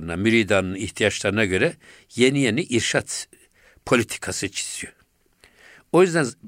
müridanın ihtiyaçlarına göre yeni yeni irşat politikası çiziyor. O yüzden